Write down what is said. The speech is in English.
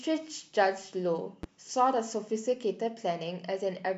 district Judge Low saw the sophisticated planning as an